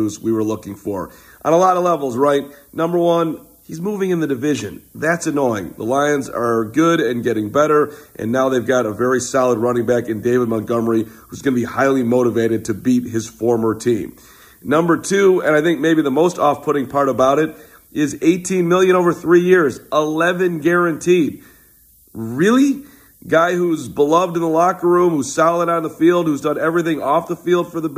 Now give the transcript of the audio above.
we were looking for on a lot of levels, right? Number one, he's moving in the division. That's annoying. The Lions are good and getting better, and now they've got a very solid running back in David Montgomery, who's going to be highly motivated to beat his former team. Number two, and I think maybe the most off-putting part about it is 18 million over three years, 11 guaranteed. Really? guy who's beloved in the locker room, who's solid on the field, who's done everything off the field for the